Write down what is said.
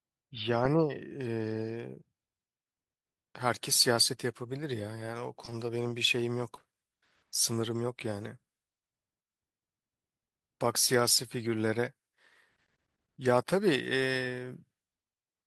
Yani eee, herkes siyaset yapabilir ya. Yani o konuda benim bir şeyim yok. Sınırım yok yani. Bak siyasi figürlere. Ya tabii eee,